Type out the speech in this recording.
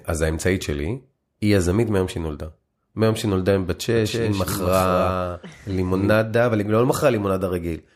אז האמצעית שלי היא יזמית מהיום שהיא נולדה. מהיום שהיא נולדה עם בת 6, היא מכרה לימונדה, אבל היא לא מכרה לימונדה רגיל.